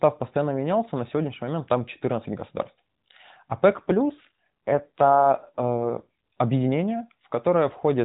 постоянно менялся, на сегодняшний момент там 14 государств. ОПЕК плюс – это э, объединение, в которое входят